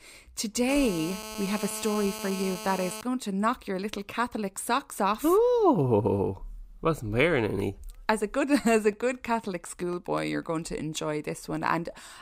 Today, we have a story for you that is going to knock your little Catholic socks off. Oh, wasn't wearing any as a good as a good Catholic schoolboy, you're going to enjoy this one. And